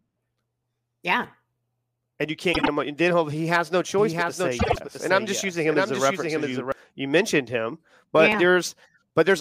Yeah. And you can't get him. And then he has no choice but to say yes. And I'm just using him as a reference because you you mentioned him. But yeah. there's but there's